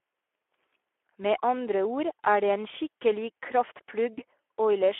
Med andre ord er det en skikkelig kraftplugg Oilers